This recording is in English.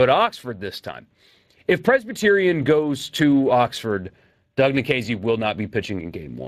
to Oxford this time. If Presbyterian goes to Oxford, Doug Nikhazy will not be pitching in game one,